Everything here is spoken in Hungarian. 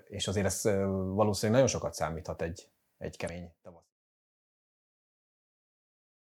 és azért ez valószínűleg nagyon sokat számíthat egy, egy kemény tavaszi menetelésben. Persze,